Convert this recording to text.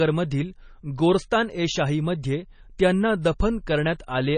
श्रीनगरमधील गोर्स्तान ए शाहीमध्ये त्यांना दफन करण्यात आले